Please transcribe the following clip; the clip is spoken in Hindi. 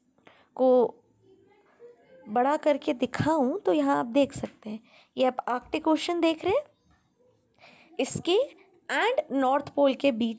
को बड़ा करके दिखाऊं तो यहाँ आप देख सकते हैं ये आप आर्कटिक ओशन देख रहे हैं इसके एंड नॉर्थ पोल के बीच